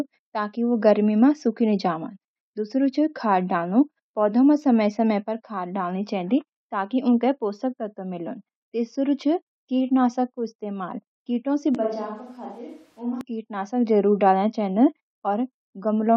खासकर गर्मी में ताकि ऊ सुखी न जाऊं। खाद डालना – पौधों म समय पर खाद डाली चेदी ताकि ऊके पोषक तत्व मिलदी राय। कीटनाशक का इस्तेमाल – कीटों से बचाव खातिर कीटनाशक जरूर डाली चेदा और गमलों